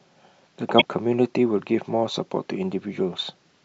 the community will give more support to individuals